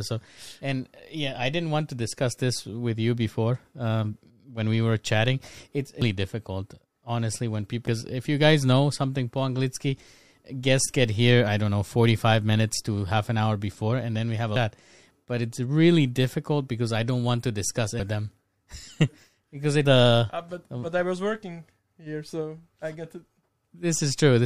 episode. And yeah, I didn't want to discuss this with you before um, when we were chatting. It's it's really difficult, honestly, when people because if you guys know something, Paul Anglitsky, guests get here, I don't know, 45 minutes to half an hour before, and then we have a chat. But it's really difficult because I don't want to discuss with them because it the. Uh, but, but I was working here, so I get to this is true.